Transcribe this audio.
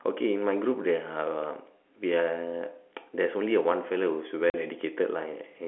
okay in my group there are there are there is only like one fellow who is very educated lah and